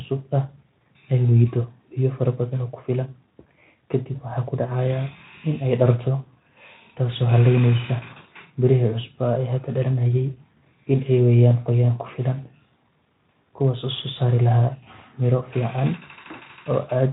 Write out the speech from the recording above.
cusub ah aay waydo biyo fara badan oo ku filan. Kadib waxa dhacaya in ay dhacdo in aay darto taas oo halaynayso mirihii cusbaa ee hadda oo hada dalanaye in ay waayeen qoyaan ku filan, kuwaas oo soo saari lahaa miro fiican, oo aat